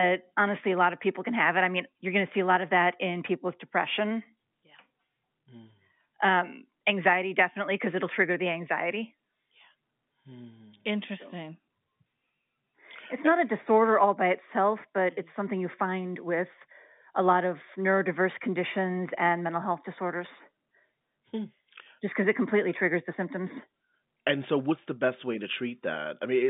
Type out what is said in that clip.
but honestly, a lot of people can have it. I mean, you're going to see a lot of that in people with depression. Yeah. Mm. Um, anxiety, definitely, because it'll trigger the anxiety. Yeah. Mm. Interesting. It's not a disorder all by itself, but it's something you find with a lot of neurodiverse conditions and mental health disorders. Mm. Just because it completely triggers the symptoms. And so, what's the best way to treat that? I mean,